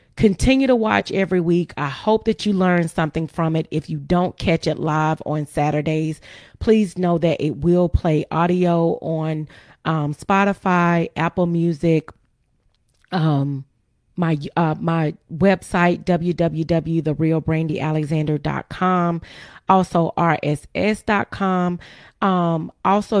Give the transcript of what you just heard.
continue to watch every week. I hope that you learn something from it. If you don't catch it live on Saturdays, please know that it will play audio on um, Spotify, Apple Music. Um, my uh, my website www.therealbrandyalexander.com also rss.com um, also